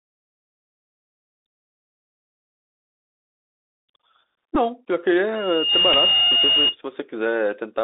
Não, pior que ele é é até barato. Se você, se você quiser tentar